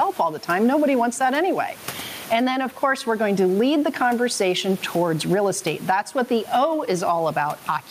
all the time. Nobody wants that anyway. And then, of course, we're going to lead the conversation towards real estate. That's what the O is all about